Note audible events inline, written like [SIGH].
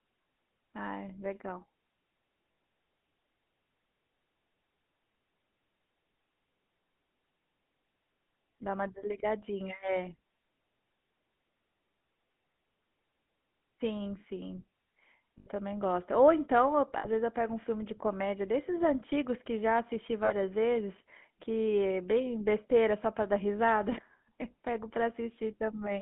Ai, legal. Dá uma desligadinha, é. Sim, sim. Eu também gosto. Ou então, eu- às vezes eu pego um filme de comédia desses antigos que já assisti várias vezes, que é bem besteira só para dar risada. [LAUGHS] Eu pego para assistir também.